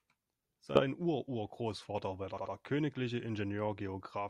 Sein Ur-Ur-Großvater war der königliche Ingenieur-Geograph